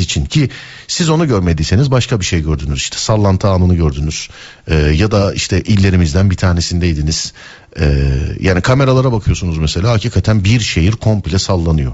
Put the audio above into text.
için ki siz onu görmediyseniz başka bir şey gördünüz. işte sallantı anını gördünüz e, ya da işte illerimizden bir tanesindeydiniz. Ee, yani kameralara bakıyorsunuz mesela hakikaten bir şehir komple sallanıyor.